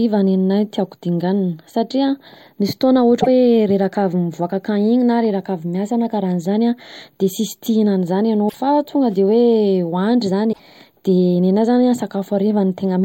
nenahy tiako dinganina, satria misy fotoana ohatra hoe reraka avy mivoaka akany iny na reraka avy miasa na karanzany an, de sisy tia hihinana zany anô, fa tonga de hoe hoandry zany de nenahy zany an sakafo hariva no tegna